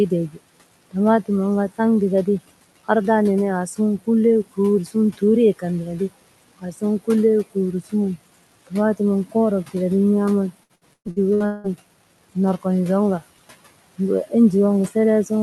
ndriitee ti. Tamaatim nu kaa taŋ tika ti ardaa nenee aasuŋu kuley kur suŋun tuutiyek kan tika ti aasuŋun kuley kuur suŋun tamaatimnu koorok tika ti n̰aaman enjii waanan norkon̰ zoŋka wey enjii waŋgu selee suŋun